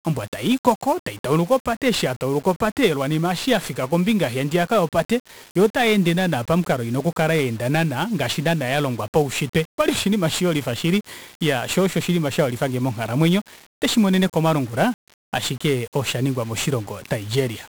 ombwa tailikoko taitauluka opate eshi yatauluka opate lwanima eshi yafika kombinga yaandiyaka yopate yoo ota yeende naana pamukalo oo ina oku kala yaenda naana ngaashi naana yalongwa paushitwe. Okwali oshinima shiyolifa shili, iyaa shoo osho oshinima shayolifange monghalamwenyo ondeshi monene komalungula, ashike oshaningwa moshilongo nigeria,